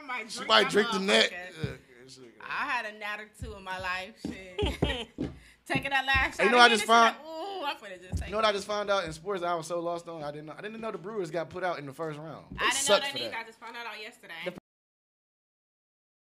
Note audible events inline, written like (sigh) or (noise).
am, might drink. She might drink the neck. I had a natter or two in my life. Shit. (laughs) taking that last shot. You know, I just found. Ooh, I'm finna just take. You know what I just found out in sports? I was so lost on. I didn't. Know, I didn't know the Brewers got put out in the first round. They I didn't know that either. I just found out yesterday. The first